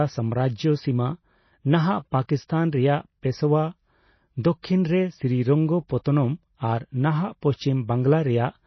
ᱥᱟᱢᱨᱟᱡᱽᱡᱚ ᱥᱤᱢᱟᱹ ᱱᱟᱦᱟᱜ ᱯᱟᱠᱤᱥᱛᱷᱟᱱ ᱨᱮᱭᱟᱜ ᱯᱮᱥᱳᱣᱟ, ᱫᱚᱠᱠᱷᱤᱱ ᱨᱮ ᱥᱨᱤᱨᱚᱝᱜᱚᱯᱚᱛᱛᱚᱱᱚᱢ ᱟᱨ ᱱᱟᱦᱟᱜ ᱯᱚᱪᱷᱤᱢ ᱵᱟᱝᱞᱟ ᱨᱮᱭᱟᱜ